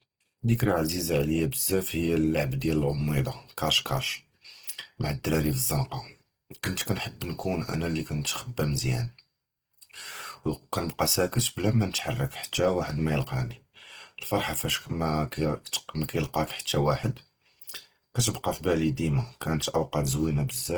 דִכְרַא עֲזִיזָה עַלִיָּא בְזַאפ הִי הַלְעַבּ דִיַּל הַגְּמִידָה קַאש קַאש מַעַ הַדְּרַארִי פַלְזַנְקָה, קִנְת קִנְחַבּ נְקוּן אָנָא לִי קִנְתְחַבִּּי מְזִיַאן, וְקִנְבְקִי סַאקְת בְּלָא מַא נִתְחַרֵק, חַתַּּא וַחַד מַא יַלְקַאנִי, הַפְרַחָה פַאש קִנְוָא קַא יִתְקּ, מַא קִיְלְקַאנִש חַתַּּּּא וַחַד, תִּבְקָּא פִבַּלִי דִימָא קִנְת אֻווַקָאט זְווִינִין בְזַאפ